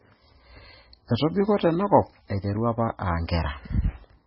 Etobiko tenakop aiteru apa aa nkera.